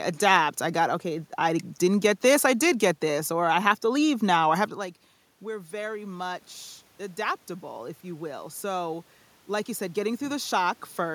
adapt. I got okay, I didn't get this, I did get this or I have to leave now. I have to like we're very much adaptable, if you will. So like you said, getting through the shock first,